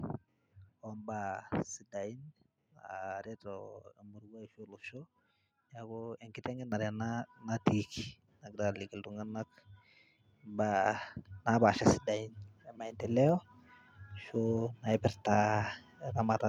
ombaa sidain naret emurua ashu olosho niaku enkiteng'enare ena natiiki nagirae aliki iltung'anak imbaa napaasha sidain e maendeleo ashu naipirrta ramatetin